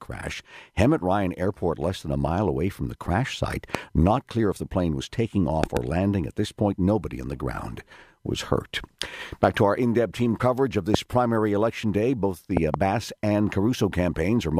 crash. Hemet Ryan Airport, less than a mile away from the crash site. Not clear if the plane was taking off or landing. At this point, nobody on the ground was hurt. Back to our in depth team coverage of this primary election day. Both the uh, Bass and Caruso campaigns are